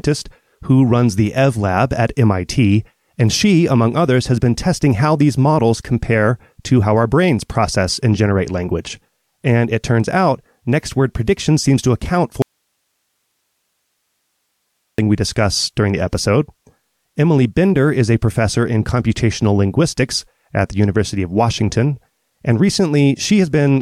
who runs the EV lab at MIT, and she, among others, has been testing how these models compare to how our brains process and generate language. And it turns out, next word prediction seems to account for we discuss during the episode. Emily Bender is a professor in computational linguistics at the University of Washington, and recently she has been